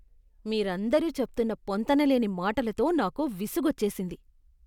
మీరందరూ చెప్తున్న పొంతనలేని మాటలతో నాకు విసుగోచ్చేసింది.